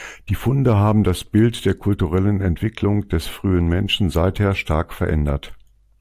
Die Funde haben das Bild der kulturellen Entwicklung des frühen Menschen seither stark verändert.